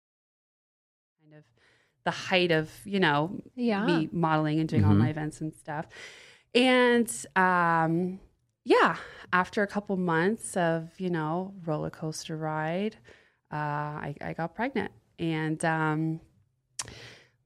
2018 kind of the height of, you know, yeah. me modeling and doing mm-hmm. all my mm-hmm. events and stuff. And um yeah, after a couple months of, you know, roller coaster ride, uh, I, I got pregnant. And um